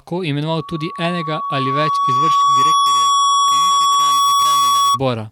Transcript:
lahko imenoval tudi enega ali več izvršnih direktorjev, ki niso člani upravnega odbora.